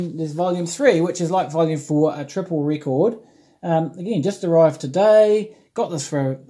there's volume three, which is like volume four, a triple record. Um, again, just arrived today. Got this for